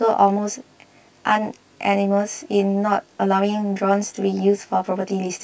almost unanimous in not allowing drones to be used for property